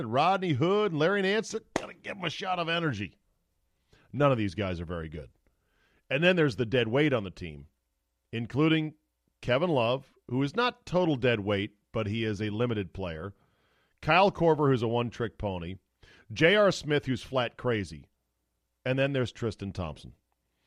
and Rodney Hood and Larry Nance, gotta give them a shot of energy. None of these guys are very good. And then there's the dead weight on the team, including Kevin Love, who is not total dead weight, but he is a limited player. Kyle Korver, who's a one trick pony. J.R. Smith, who's flat crazy. And then there's Tristan Thompson.